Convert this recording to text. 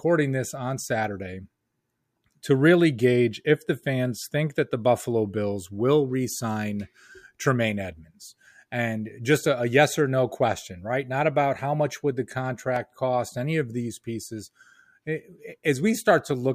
recording this on Saturday to really gauge if the fans think that the Buffalo Bills will re sign Tremaine Edmunds. And just a, a yes or no question, right? Not about how much would the contract cost, any of these pieces, as we start to look